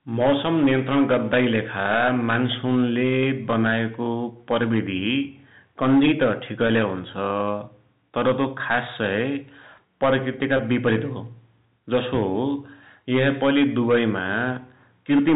मौसम नियन्त्रण गद्दाकी लेखा मान्सुनले वनाएको प्रविधि कन्जी त ठिकैलै हुन्छ, तर तो खास्सै प्रकृतिका विपरित हो । जसो ऐइ है पैली दुवइमा कृतिम